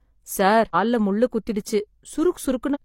sir, கால்ல முள்ளு குத்திடுச்சு... சுறுக் சுறுக்குன்னு